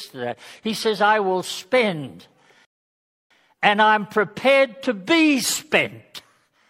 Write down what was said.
to that. He says, I will spend, and I'm prepared to be spent.